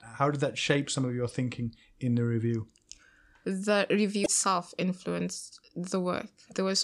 How did that shape some of your thinking in the review? The review itself influenced the work. There was